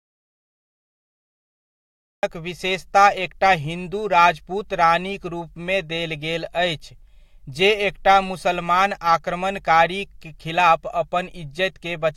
हुनक विशेषता एकटा हिन्दु राजपूत रानीक रूपमे देल गेल अछि, जे एकटा मुसलमान आक्रमणकारीक खिलाफ अपन इज्जति के